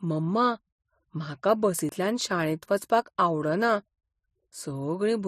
मम्मा, म्हाका बसींतल्यान शाळेंत वचपाक आवडना. सगळीं